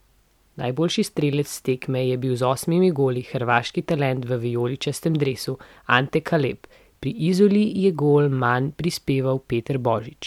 Najboljši strelec tekme je bil z osmimi goli hrvaški talent v vijoličastem dresu Ante Kaleb, pri Izoli je gol manj prispeval Peter Božič.